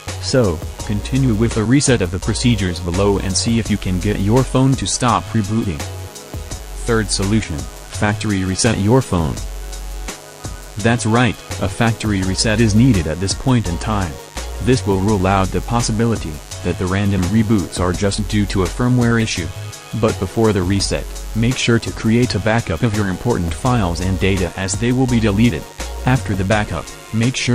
So, continue with a reset of the procedures below and see if you can get your phone to stop rebooting. Third solution, factory reset your phone. That's right, a factory reset is needed at this point in time. This will rule out the possibility that the random reboots are just due to a firmware issue. But before the reset, make sure to create a backup of your important files and data as they will be deleted. After the backup, make sure